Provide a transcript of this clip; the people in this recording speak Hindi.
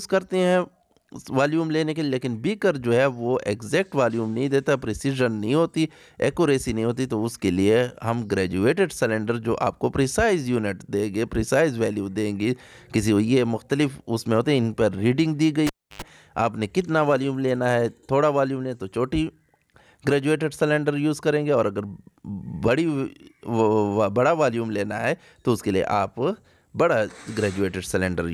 करते हैं वॉल्यूम लेने के लिए लेकिन बीकर जो है वो एग्जैक्ट वॉल्यूम नहीं देता प्रिसीजन नहीं होती एक्यूरेसी नहीं होती तो उसके लिए हम ग्रेजुएटेड सिलेंडर जो आपको प्रिसाइज यूनिट देंगे प्रिसाइज वैल्यू देंगे किसी को ये मुख्तलिफ उसमें होते हैं इन पर रीडिंग दी गई आपने कितना वॉल्यूम लेना है थोड़ा वॉल्यूम लें तो छोटी ग्रेजुएटेड सिलेंडर यूज़ करेंगे और अगर बड़ी बड़ा वॉल्यूम लेना है तो उसके लिए आप बड़ा ग्रेजुएटेड सिलेंडर